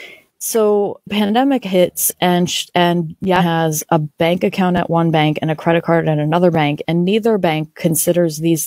so pandemic hits, and sh- and Yasmin has a bank account at one bank and a credit card at another bank, and neither bank considers these